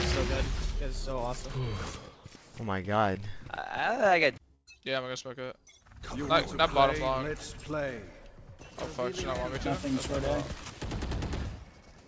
are so good. You guys are so awesome. oh my god. I, I, I got. Yeah, I'm gonna smoke it. Not, not bottom long. Let's play. Oh fuck, she not want me to.